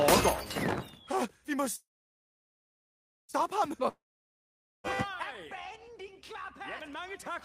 foregår. Vi må stoppe ham. Hvorfor? Banen, din klaphat! Jamen mange tak,